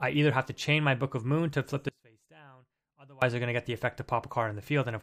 I either have to chain my Book of Moon to flip otherwise they're going to get the effect to pop a card in the field, and of